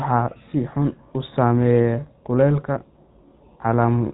waxaa si xun u saameeya kulaylka